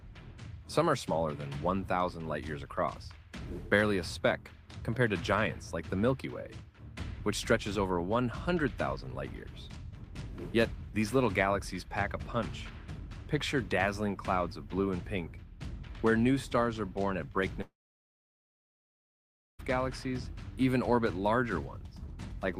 Some are smaller than 1,000 light years across, barely a speck compared to giants like the Milky Way, which stretches over 100,000 light years. Yet, these little galaxies pack a punch Picture dazzling clouds of blue and pink, where new stars are born at breakneck galaxies even orbit larger ones, like